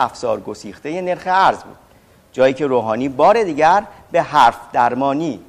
افزار گسیخته نرخ ارز بود جایی که روحانی بار دیگر به حرف درمانی